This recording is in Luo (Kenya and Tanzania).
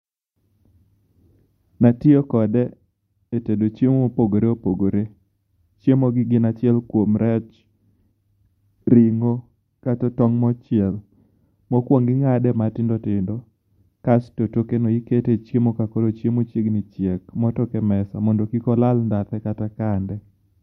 Natiyo kode etedo chiemo mopogore opogore. Chiemogi gin achiel kuom rech, ring'o kata tong' mochiel. Mokuongo ing'ade matindo tindo kasto tokeno ikete echiemo ka koro chiemo chiegni chiek, motok e mesa mondo kik olal ndhathe kata kande